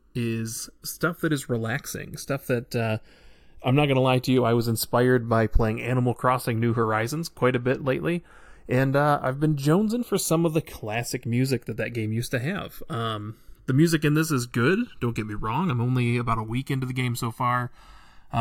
is stuff that is relaxing, stuff that uh, I'm not going to lie to you, I was inspired by playing Animal Crossing New Horizons quite a bit lately. And uh, I've been jonesing for some of the classic music that that game used to have. Um, the music in this is good, don't get me wrong. I'm only about a week into the game so far.